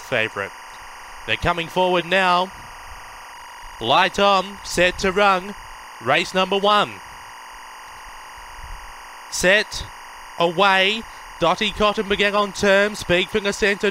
favourite. They're coming forward now. Light on, set to run. Race number one. Set, away. Dotty Cotton began on term. Speak from the centre,